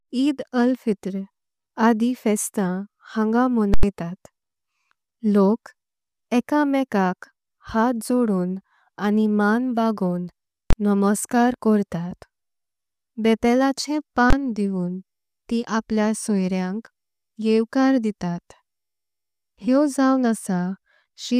ईद अल फितर आदी फेस्टाम हांगा मोनोइतात। लोक एका मेकाक हात जोडून आनी मान बगाऊन नमस्कार। कोर्तात बेतलाचें पान्न दिवून ती आपल्या सोयीरांक येवकार। कितात हेओ जाउन आसा